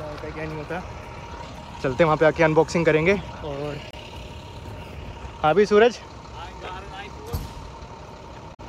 क्या होता है क्या नहीं होता चलते वहाँ पे आके अनबॉक्सिंग करेंगे और हाँ भी सूरज